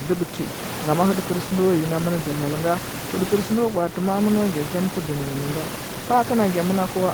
dlɚdlɚbti ngama hɚɗɚkɚr sɚndo yi namɚn dea hyel nga hɚɗɚkɚr sɚndo gwaati mɚno nau ngya jam ku dunyanɚ nga paakɚ na ngya mɚnakɚwa